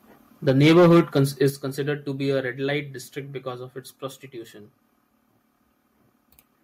The neighborhood is considered to be a red-light district, because of its prostitution.